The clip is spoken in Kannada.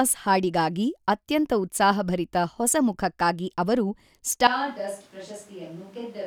ಹಾಡಿಗಾಗಿ ಅತ್ಯಂತ ಉತ್ಸಾಹಭರಿತ ಹೊಸ ಮುಖಕ್ಕಾಗಿ ಅವರು ಸ್ಟಾರ್‌ಡಸ್ಟ್‌ ಪ್ರಶಸ್ತಿಯನ್ನು ಗೆದ್ದರು.